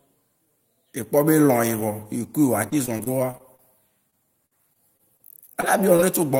ekpɔ be elɔa ye vɔ, yekui ye woa te zɔ dzroa, ela biɔ nuɖe tso gbɔwo.